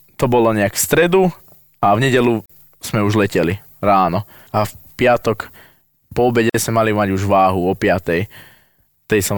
to bolo nejak v stredu a v nedelu sme už leteli ráno. A v piatok po obede sme mali mať už váhu o 5. Tej som